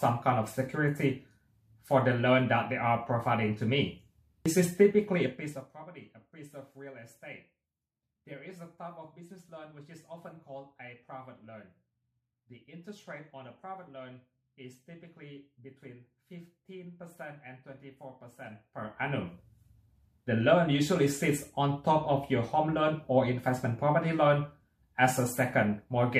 some kind of security for the loan that they are providing to me. This is typically a piece of property, a piece of real estate. There is a type of business loan which is often called a private loan. The interest rate on a private loan is typically between 15% and 24% per annum. The loan usually sits on top of your home loan or investment property loan as a second mortgage.